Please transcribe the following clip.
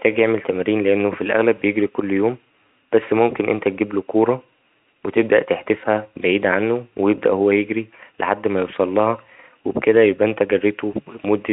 محتاج يعمل تمرين لأنه في الأغلب بيجري كل يوم بس ممكن أنت تجيبله كورة وتبدأ تحدفها بعيد عنه ويبدأ هو يجري لحد ما يوصلها وبكده يبقى أنت جريته مدة